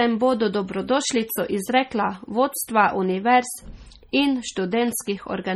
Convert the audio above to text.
bodo dobrodošlico izrekla vodstva univerz in študentskih